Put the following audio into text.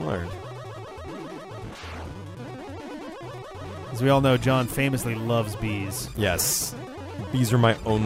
learned. As we all know, John famously loves bees. Yes. Bees are my only